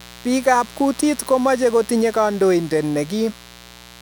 Biik ab kutit ko mache kotinye kandoinatet ne kim